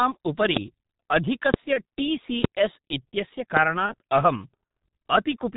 उपरि अधिकस्य T C S इत्यस्य कारणात् अहम् अतिकुपितः